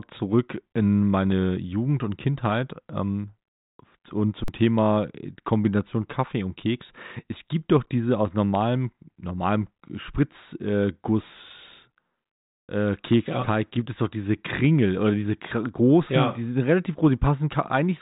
zurück in meine Jugend und Kindheit ähm, und zum Thema Kombination Kaffee und Keks. Es gibt doch diese aus normalem, normalem Spritzguss. Äh, äh, Keksteig ja. gibt es doch diese Kringel oder diese großen, ja. die sind relativ groß, die passen eigentlich